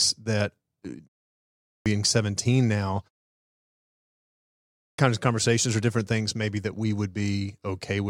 that uh, being 17 now, kinds of conversations or different things maybe that we would be okay